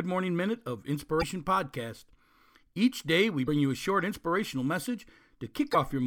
Morning Minute of Inspiration podcast. Each day, we bring you a short inspirational message to kick off your